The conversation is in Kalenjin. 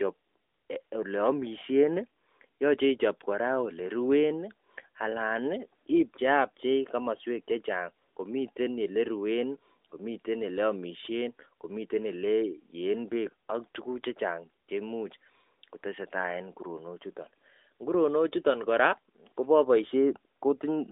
ichop oleyamishen ,yache ichop koraa oleruen alan ipche kamaswek chechang komiten oleruen komiten oleyamishen komiten oleyeen bek ak tuguk chechang cheimuch kotestai en nguronok chuton ,nguronok chuton koraa Kotinye